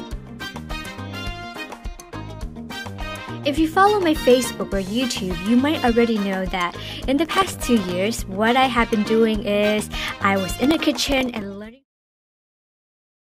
If you follow my Facebook or YouTube, you might already know that in the past two years, what I have been doing is I was in a kitchen and learning to cook traditional Chinese food